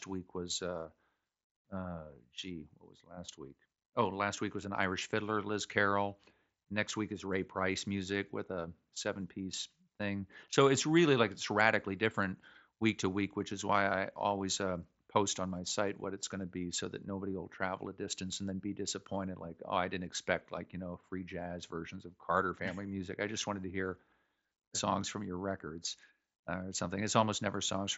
week was uh, uh, gee, what was last week? Oh, last week was an Irish fiddler, Liz Carroll. Next week is Ray Price music with a seven piece thing. So it's really like it's radically different week to week, which is why I always uh, post on my site what it's going to be so that nobody will travel a distance and then be disappointed like, oh, I didn't expect like, you know, free jazz versions of Carter family music. I just wanted to hear songs from your records uh, or something. It's almost never songs